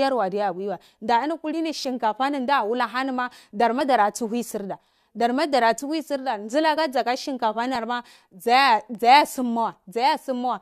yarwa adeta uwewa inni kulini shinkafani ukhaninina dara tsukuyi sirdar, dilakama saka shinkafa tseta simmawaye, saya